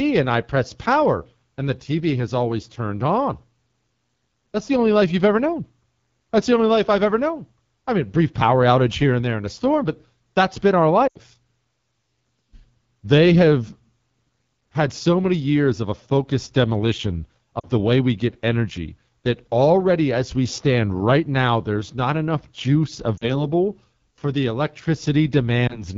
and I press power and the TV has always turned on. That's the only life you've ever known. That's the only life I've ever known. I mean, brief power outage here and there in a storm, but that's been our life. They have had so many years of a focused demolition of the way we get energy that already, as we stand right now, there's not enough juice available for the electricity demands